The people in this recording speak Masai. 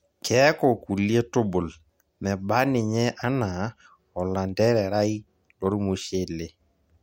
keeku kulie tubul meba ninye anaa olantererai lormushele.